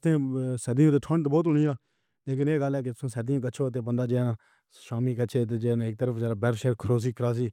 سنیاں ٹھنڈ بہت ہو گیا لیکن ایہہ گلا کے کجھ بندے جانا۔ شامی کچہری دے طرف برف کراسنگ کراسی